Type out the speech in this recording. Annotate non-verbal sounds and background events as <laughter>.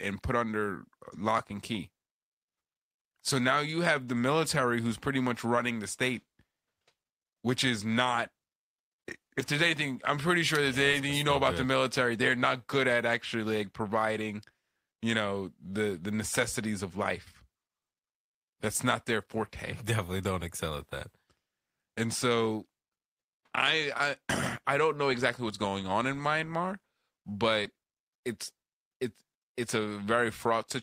and put under lock and key. So now you have the military who's pretty much running the state, which is not. If there's anything, I'm pretty sure there's yeah, anything you know about good. the military, they're not good at actually like providing, you know, the the necessities of life. That's not their forte. <laughs> Definitely don't excel at that. And so, I I <clears throat> I don't know exactly what's going on in Myanmar, but it's it's it's a very fraught